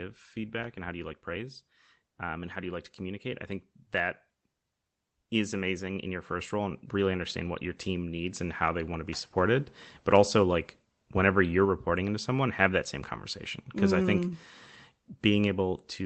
feedback, and how do you like praise, um, and how do you like to communicate. I think that is amazing in your first role and really understand what your team needs and how they want to be supported, but also like whenever you're reporting into someone, have that same conversation because mm. I think mm being able to